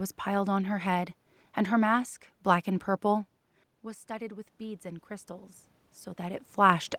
was piled on her head, and her mask, black and purple, was studded with beads and crystals so that it flashed